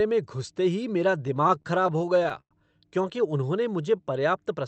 में घुसते ही मेरा दिमाग ख़राब हो गया क्योंकि उन्होंने मुझे पर्याप्त